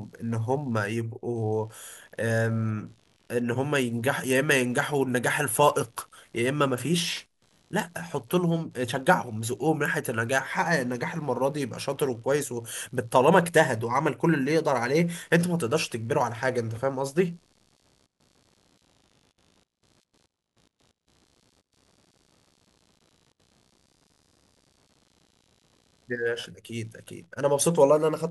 ان هم يبقوا أم، ان هم ينجحوا يا اما ينجحوا النجاح الفائق يا اما مفيش لا حط لهم شجعهم زقهم ناحيه النجاح حقق النجاح المره دي يبقى شاطر وكويس و- طالما اجتهد وعمل كل اللي يقدر عليه انت ما تقدرش تجبره على حاجه انت فاهم قصدي؟ ماشي، اكيد اكيد انا مبسوط والله ان انا خدت